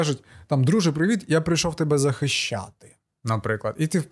кажуть: там, друже, привіт, я прийшов тебе захищати. Наприклад. І ти